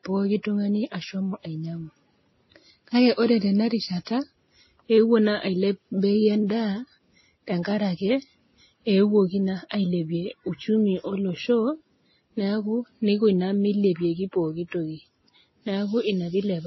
pooki tung'ani inakata ainyang'u, kake ore tena rishata epuo ailep inakata Ina bei endaa enkaraki eetuoki ailepie uchumi olosho neaku Ina naa naikuna meilepa